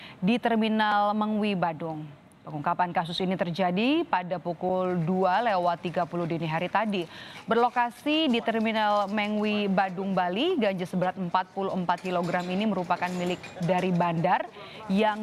di Terminal Mengwi Badung. Pengungkapan kasus ini terjadi pada pukul 2 lewat 30 dini hari tadi. Berlokasi di Terminal Mengwi, Badung, Bali, ganja seberat 44 kg ini merupakan milik dari bandar yang